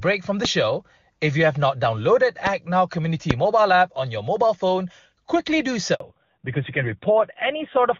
break from the show. If you have not downloaded Act Now Community mobile app on your mobile phone, quickly do so because you can report any sort of